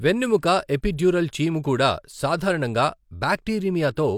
వెన్నెముక ఎపిడ్యూరల్ చీము కూడా సాధారణంగా బాక్టీరిమియాతో